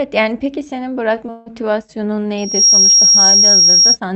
yani peki senin bırakma motivasyonun neydi? Sonuçta hali hazırda sen